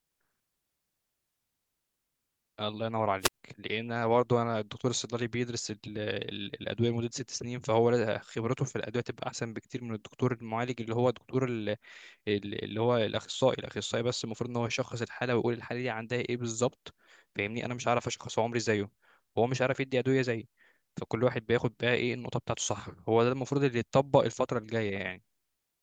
الله ينور عليك لأن أنا برضه أنا الدكتور الصيدلي بيدرس ال... ال- الأدوية لمدة ست سنين فهو لا- خبرته في الأدوية تبقى أحسن بكتير من الدكتور المعالج اللي هو دكتور ال... ال- اللي هو الأخصائي الأخصائي بس المفروض إن هو يشخص الحالة ويقول الحالة دي عندها إيه بالظبط فاهمني أنا مش عارف أشخص عمري زيه وهو مش عارف يدي أدوية زيي فكل واحد بياخد بقى إيه النقطة بتاعته صح هو ده المفروض اللي يتطبق الفترة الجاية يعني